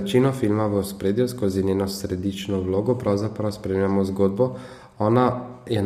večino filma v ospredju, skozi njeno središčno vlogo pravzaprav spremljamo zgodbo, ona je